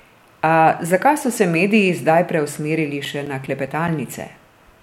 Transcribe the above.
A zakaj so se mediji zdaj preusmerili še na klepetalnice?